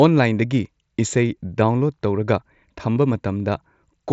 ꯑꯣꯟꯂꯥꯏꯟꯗꯒꯤ ꯏꯁꯩ ꯗꯥꯎꯟꯂꯣꯗ ꯇꯧꯔꯒ ꯊꯝꯕ ꯃꯇꯝꯗ